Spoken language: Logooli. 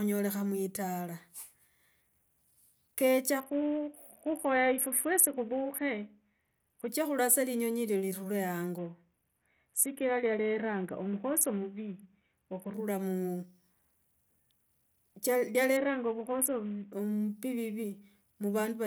khulolekha mwitala kecha khukhoya efwe fwesi khuvukhule khuche khuleso linyonyi lirure hango. Sikila lyareranga omukhoso muvi okhorula mu, lyarenga, vukhoso, mu, mbi mu vandu va